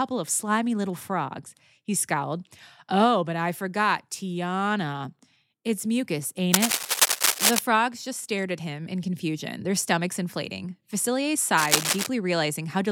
of slimy little frogs. He scowled. Oh, but I forgot, Tiana. It's mucus, ain't it? The frogs just stared at him in confusion, their stomachs inflating. Facilier sighed, deeply realizing how